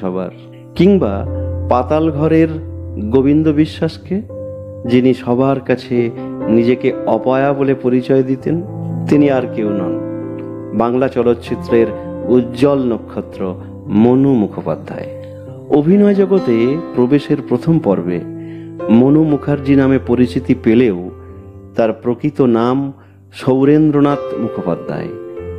সবার কিংবা পাতাল ঘরের গোবিন্দ বিশ্বাসকে যিনি সবার কাছে নিজেকে অপয়া বলে পরিচয় দিতেন তিনি আর কেউ নন বাংলা চলচ্চিত্রের উজ্জ্বল নক্ষত্র মনু মুখোপাধ্যায় অভিনয় জগতে প্রবেশের প্রথম পর্বে মনু মুখার্জি নামে পরিচিতি পেলেও তার প্রকৃত নাম সৌরেন্দ্রনাথ মুখোপাধ্যায়